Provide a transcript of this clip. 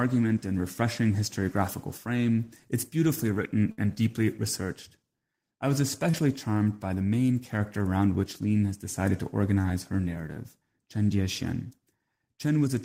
argument and refreshing historiographical frame, it's beautifully written and deeply researched. I was especially charmed by the main character around which Lean has decided to organize her narrative, Chen Diexian. Chen was a